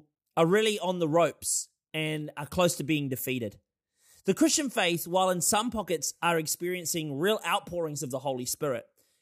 are really on the ropes and are close to being defeated. The Christian faith, while in some pockets are experiencing real outpourings of the Holy Spirit,